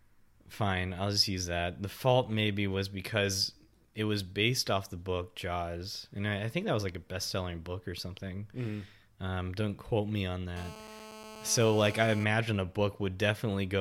Fine, I'll just use that. The fault maybe was because it was based off the book Jaws, and I, I think that was like a best-selling book or something. Mm-hmm. Um, don't quote me on that. So, like, I imagine a book would definitely go